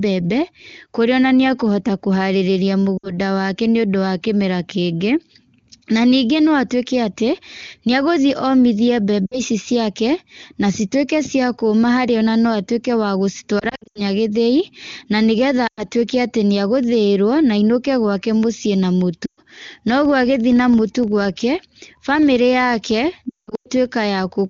mbembe, kũrĩa ona nĩ akũhota kũharĩrĩria mũgũnda wake nĩ ũndũ wa kĩmera kĩngĩ. Na ningĩ no atuĩke atĩ, nĩ agũthiĩ omithie mbembe ici ciake, na cituĩke cia kũũma harĩa ona no atuĩke wa gũcitwara nginya gĩthĩi, na nĩgetha atuĩke atĩ nĩ agũthĩĩrwo, na ainũke gwake mũciĩ na mũtu. Na ũguo agĩthi na mũtu gwake, bamĩrĩ yake, ndĩgũtuĩka ya